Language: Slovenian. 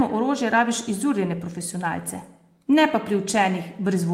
orožje rabiš izurjene profesionalce, ne pa priučenih,